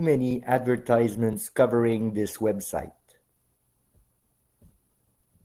many advertisements covering this website.